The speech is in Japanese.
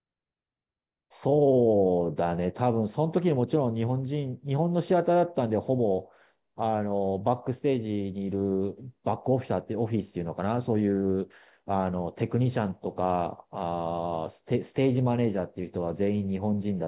そうだね。多分、その時にもちろん日本人、日本のシアターだったんで、ほぼ、あの、バックステージにいるバックオフィサーって、オフィスっていうのかな。そういう、あの、テクニシャンとか、あーステ、ステージマネージャーっていう人は全員日本人だ